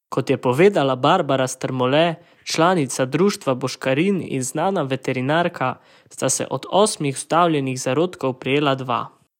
Kot je povedala Barbara Strmole, članica društva Boškarin in znana veterinarka, sta se od osmih vstavljenih zarodkov prijela dva.